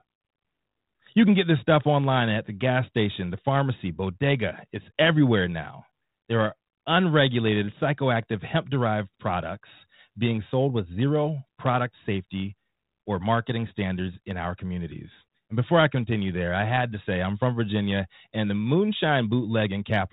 You can get this stuff online at the gas station, the pharmacy, bodega. It's everywhere now. There are unregulated psychoactive hemp derived products being sold with zero product safety or marketing standards in our communities. And before I continue there, I had to say I'm from Virginia and the moonshine bootlegging capital